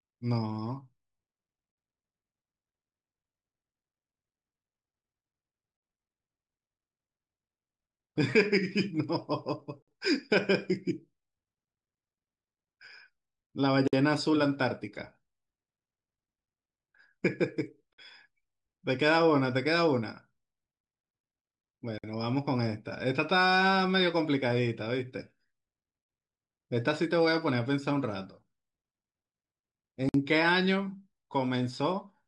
No. No. La ballena azul antártica. Te queda una, te queda una. Bueno, vamos con esta. Esta está medio complicadita, ¿viste? Esta sí te voy a poner a pensar un rato. ¿En qué año comenzó